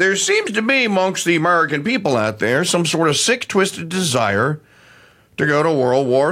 There seems to be amongst the American people out there some sort of sick, twisted desire to go to World War